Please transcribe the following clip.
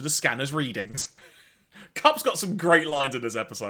the scanner's readings. Kup's got some great lines in this episode.